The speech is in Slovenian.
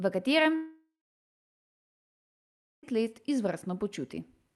V katerem let izvrstno počuti.